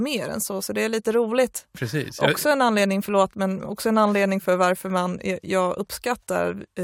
mer än så, så det är lite roligt. Precis. Också en anledning, förlåt, men också en anledning för varför man, eh, jag uppskattar eh,